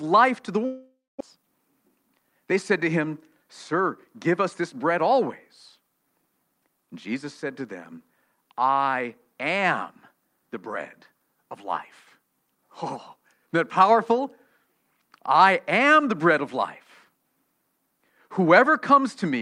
life to the They said to him, Sir, give us this bread always. And Jesus said to them, I am the bread of life. Oh, isn't that powerful? I am the bread of life. Whoever comes to